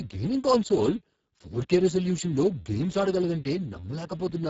Gaming console four K రిజల్యూషన్లో games ఆడగలదంటే నమ్మలేకపోతున్నా.